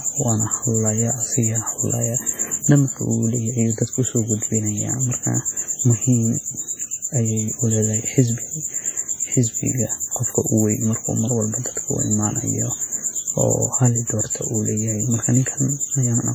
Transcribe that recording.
wana hadlaya asaga wali hadlaya ninba wali ninbu wali dadka usogudbinaya ,marka muhim ayay uledahay xispiga qofka u wen marku dadka u imanayo oo halidorto uleyahay marka ninka